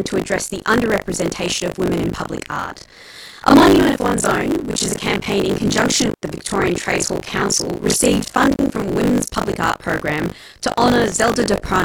to address the underrepresentation of women in public art. A Monument of One's Own, which is a campaign in conjunction the Victorian Trades Hall Council, received funding from Women's Public Art Program to honour Zelda Zelda D'Aprano,